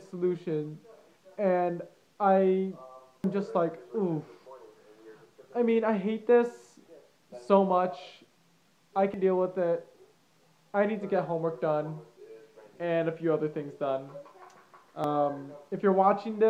solution and I I'm just like oof. I mean, I hate this so much. I can't deal with it. I need to get homework done and a few other things done. Um, if you're watching this,